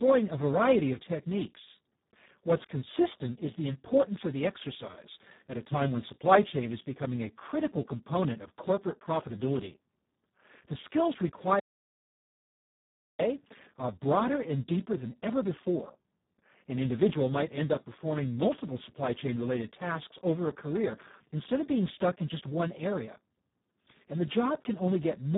employing a variety of techniques. What's consistent is the importance of the exercise at a time when supply chain is becoming a critical component of corporate profitability. The skills required today are broader and deeper than ever before. An individual might end up performing multiple supply chain related tasks over a career instead of being stuck in just one area and the job can only get